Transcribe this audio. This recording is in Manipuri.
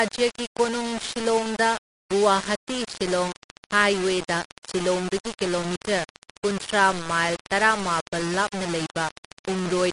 ꯔꯥꯖ꯭ꯌꯒꯤ ꯀꯣꯅꯨꯡ ꯁꯤꯜꯂꯣꯡꯗ ꯒꯨꯋꯥꯍꯥꯇꯤ ꯁꯤꯜꯂꯣꯡ ꯍꯥꯏꯋꯦꯗ ꯁꯤꯜꯂꯣꯡꯗꯒꯤ ꯀꯤꯂꯣꯃꯤꯇꯔ ꯀꯨꯟꯊ꯭ꯔꯥ ꯃꯥꯏꯜ ꯇꯔꯥꯃꯥꯄꯜ ꯂꯥꯞꯅ ꯂꯩꯕ ꯎꯝꯔꯣꯏꯗ